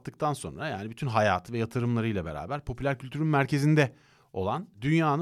sattıktan sonra yani bütün hayatı ve yatırımlarıyla beraber popüler kültürün merkezinde olan dünyanın